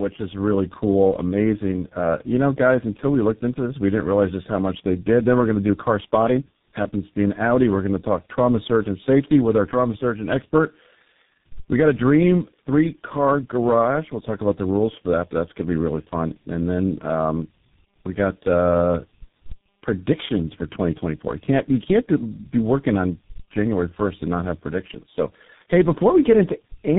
which is really cool, amazing. Uh, you know, guys, until we looked into this, we didn't realize just how much they did. Then we're going to do car spotting. Happens to be an Audi. We're going to talk trauma surgeon safety with our trauma surgeon expert. We got a dream three car garage. We'll talk about the rules for that, but that's going to be really fun. And then um, we got uh, predictions for 2024. You can't you can't be working on January 1st and not have predictions. So, hey, before we get into